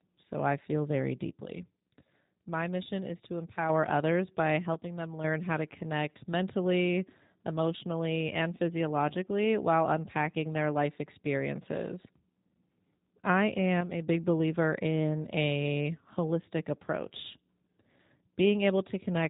So I feel very deeply. My mission is to empower others by helping them learn how to connect mentally, emotionally, and physiologically while unpacking their life experiences. I am a big believer in a holistic approach. Being able to connect